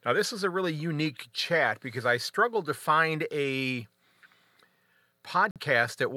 Now, this is a really unique chat because I struggled to find a podcast that